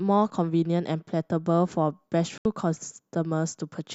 more convenient and palatable for bashful customers to purchase